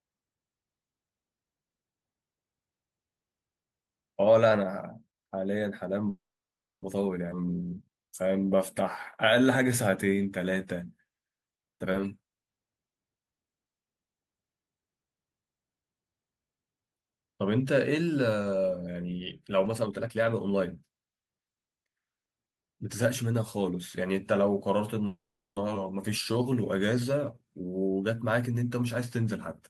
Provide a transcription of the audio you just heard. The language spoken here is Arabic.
اه لا انا حاليا حاليا بطول يعني مثلا فاهم بفتح اقل حاجه ساعتين ثلاثه انت فاهم طب انت ايه ال- آه، يعني لو مثلا قلت لك لعبه اونلاين ما تزهقش منها خالص يعني انت لو قررت النهارده مفيش شغل واجازه وجت معاك ان انت مش عايز تنزل حتى